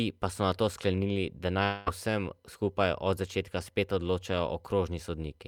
pa so nato sklenili, da naj vsem skupaj od začetka spet odločajo okrožni sodniki.